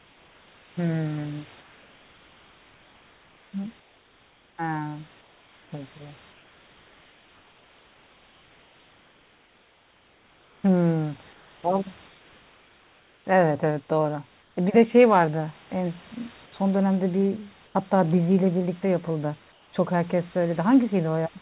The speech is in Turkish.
Hmm. Ha, çok güzel. Hmm. Vallahi- Evet evet doğru. E, Bir de şey vardı. En son dönemde bir hatta diziyle birlikte yapıldı. Çok herkes söyledi. Hangisiydi o ya?